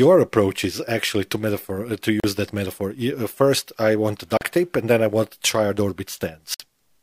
your approach is actually to metaphor uh, to use that metaphor. Uh, first, I want duct tape, and then I want triad orbit stands.